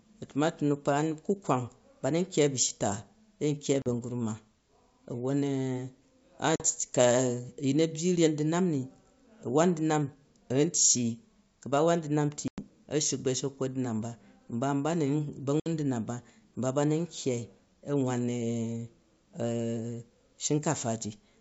a tomatur u̱ fa, a̱ nu ku kwan ba ni nkyyai bu shi tea an kkyai a̱gurma, a̱ wwon ee ka, a̱yin nu, abyyi ryen dʉnan in a̱ wan du̱nam an tyyi. Ku̱ ba wan du̱man ti, a shrik ba̱shakuwat du̱nan ba, nba barri n kyyai ani an wan shingafa ji,